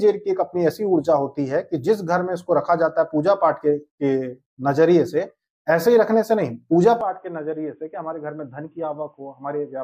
जेर की एक अपनी ऐसी ऊर्जा होती है कि जिस घर में इसको रखा जाता है पूजा पाठ के, के नजरिए से ऐसे ही रखने से नहीं पूजा पाठ के नजरिए से कि हमारे घर में धन की आवक हो हमारे